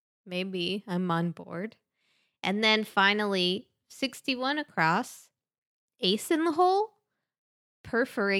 maybe I'm on board. And then finally, 61 across, ace in the hole, perforation.